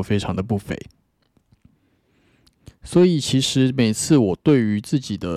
非常的不菲。所以其实每次我对于自己的